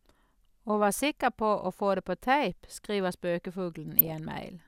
Og vær sikker på å få det på tape, skriver spøkefuglen i en mail.